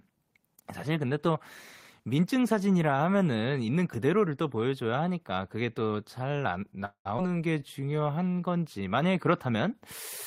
사실 근데 또, 민증 사진이라 하면은 있는 그대로를 또 보여줘야 하니까, 그게 또 잘 나오는 게 중요한 건지, 만약에 그렇다면,